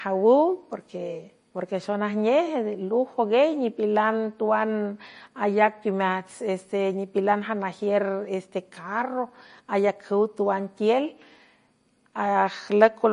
majawüw eporque xonajnej lujoguiey nipilan tuan ayac teumeaats este nipilan janajiür este carro ayacüw tuan tiel c